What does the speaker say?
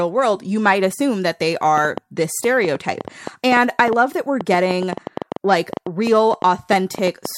real world, you might assume that they are this stereotype. And I love that we're getting like real authentic